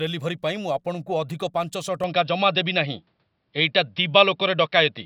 Delivery ପାଇଁ ମୁଁ ଆପଣଙ୍କୁ ଅଧିକ ୫୦୦ ଟଙ୍କା ଜମା ଦେବି ନାହିଁ। ଏଇଟା ଦିବାଲୋକରେ ଡକାୟତି!